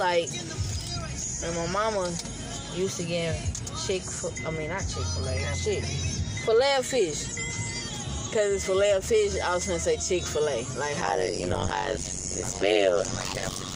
like, and my mama used to get chick. I mean not chick fil A, Chick fillet fish. Cause it's fillet of fish, I was gonna say Chick Fil A, like how to, you know, how it's, it's spelled.